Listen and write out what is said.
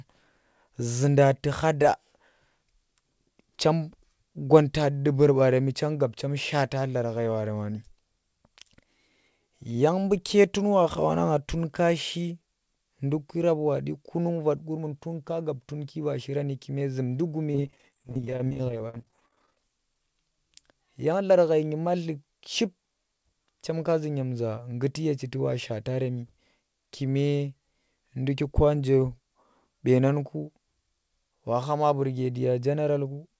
zunda tu kha da chem ggonta dubur baaremi chem gab chem shaata lar ghai baaremani yang mbuke tun kha wanang tun kashi nduki rap ko kunung, vat, qurmu tun ka shirani kume zumndi gume nuke aa meghai ɓanu, yang dlar ghai nyematli, chip chem ka zu nyemza ngguti ye chiti a shaataremi kha kume ndukikwa nje nuƙe wa kha ma brigedia general ku